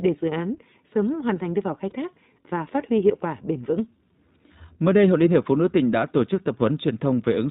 để dự án sớm hoàn thành đưa vào khai thác và phát huy hiệu quả bền vững. Mới đây, Hội Liên hiệp Phụ nữ tỉnh đã tổ chức tập huấn truyền thông về ứng